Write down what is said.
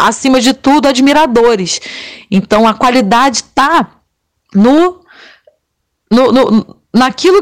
acima de tudo, admiradores. Então a qualidade está no, no, no, naquilo